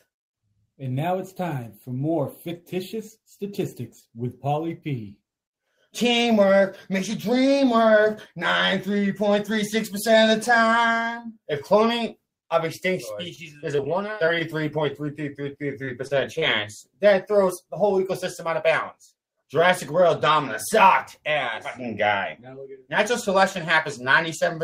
And now it's time for more fictitious statistics with Polly P. Teamwork makes your dream work 93.36% of the time. If cloning of extinct species is a 1 percent chance, that throws the whole ecosystem out of balance. Jurassic World Dominion sucked ass. Fucking guy. Natural selection happens 97%